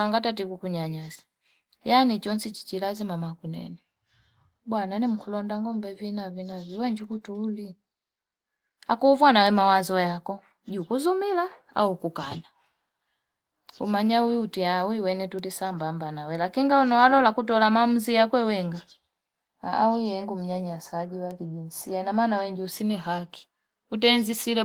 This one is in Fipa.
ngati ni kunyanyasa yani chonsisi lazima makunene, bwana nemkulonda ng'ombe vi na vi na vi wenjuu kutuuliakuvua na mawazo yako juu kuzumila au kana, umanya uti we wene tuli sambamba na we lakini nganoano lakutola mamzi yakwe wenga awe ye nku unyanyasaji wa kijinsia inamana wengi sile haki, utenzi sila